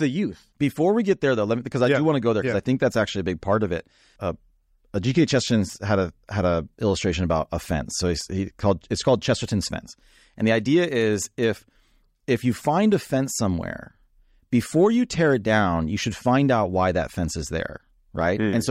the youth. Before we get there, though, let me because I yeah, do want to go there because yeah. I think that's actually a big part of it. Uh, uh, G.K. Chesterton's had a had a illustration about a fence. So he called it's called Chesterton's fence, and the idea is if if you find a fence somewhere before you tear it down, you should find out why that fence is there, right? Mm. And so